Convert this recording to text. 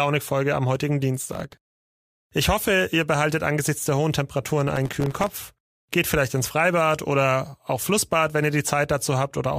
Launig-Folge am heutigen Dienstag. Ich hoffe, ihr behaltet angesichts der hohen Temperaturen einen kühlen Kopf, geht vielleicht ins Freibad oder auch Flussbad, wenn ihr die Zeit dazu habt oder auch